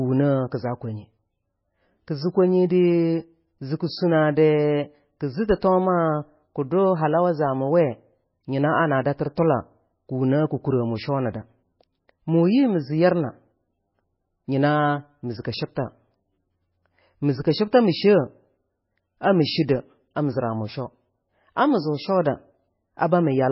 wungne ki zo kwanye kii zikwanyidi ziki sunnadi kizi thitoma ki dwu halawa zami we nyina ana datir tula ki wungne ki kuremu shwoni da. Muh yea mii zeyirna nyina mii zike shibtha, mizikke shibtha mii sheah amii sheade ami ziramu sheaw, amii zirmu sheaw da a bami